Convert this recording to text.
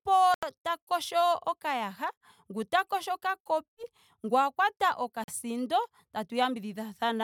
elipota yogo okayaha. ngu ta yogo okakopi. ngu a kwata okasindo. tatu yambidhithathana